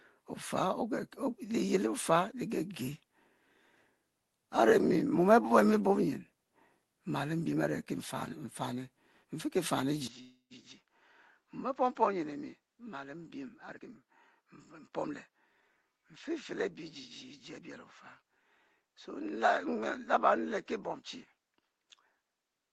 o'fa liye ali le-o'fo ligege, a're mi mon abube mi bab nyen, mmal mbiem a're je nfane, nfane nfeki fene jijiji, mom apompom nyem lemi, mmal mbiem a're ke mpom le, nfefe le bi jijiji abie le-o'fa, so nle nle laba nleki bom